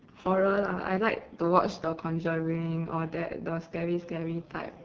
horror lah I like to watch the conjuring all that the scary scary type